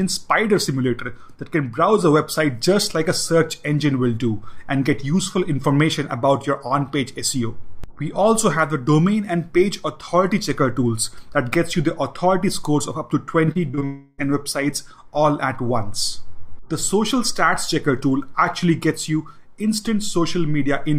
spider simulator that can browse a website just like a search engine will do and get useful information about your on-page SEO. We also have the domain and page authority checker tools that gets you the authority scores of up to 20 domains and websites all at once. The social stats checker tool actually gets you instant social media